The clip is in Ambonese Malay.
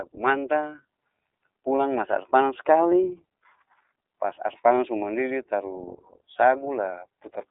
sagu manta, pulang masa aer panas skali, pas aer panas su mandidi taru sagu laa putar-putar